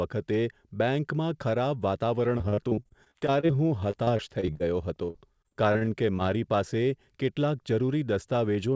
વખતે બેંકમાં ખરાબ વાતાવરણ હતું ત્યારે હું હતાશ થઈ ગયો હતો કારણ કે મારી પાસે કેટલાક જરૂરી દસ્તાવેજો